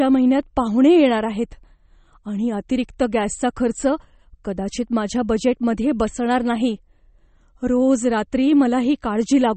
महिन्यात पाहुणे येणार आहेत आणि अतिरिक्त गॅसचा खर्च कदाचित माझ्या बजेटमध्ये बसणार नाही. रोज रात्री मला ही काळजी लागून